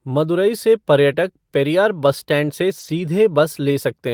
मदुरै से पर्यटक Periyar bus stand से सीधे बस ले सकते